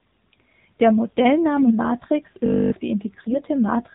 Der Modell-Name Matrix ist auf die integrierte